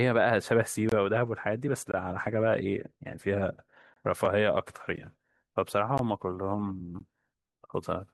فهي بقى شبه سيوة ودهب والحاجات دي بس لا على حاجة بقى إيه يعني فيها رفاهية أكتر يعني فبصراحة هما كلهم خطر